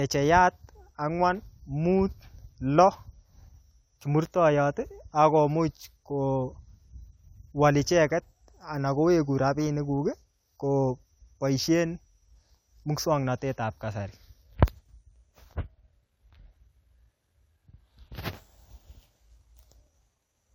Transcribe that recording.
*456# ak komuch kowol icheget ana kowegun rapinik kuk koboisien muswognatet ab kasari.